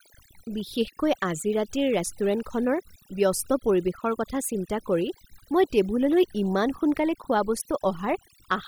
বিশেষকৈ আজি ৰাতিৰ ৰেষ্টুৰেণ্টখনৰ ব্যস্ত পৰিৱেশৰ কথা চিন্তা কৰি মই টেবুললৈ ইমান সোনকালে খোৱাবস্তু অহাৰ